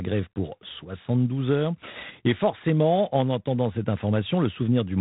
grève pour 72 heures. Et forcément, en entendant cette information, le souvenir du